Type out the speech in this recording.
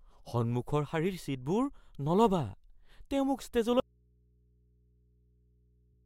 সন্মুখৰ শাৰীৰ ছীটবোৰ নল'বা। তেওঁ মোক ষ্টেজলৈ